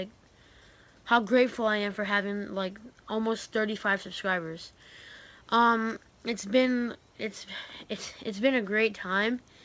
how grateful I am for having like almost 35 subscribers. Um, it's been it's it's it's been a great time.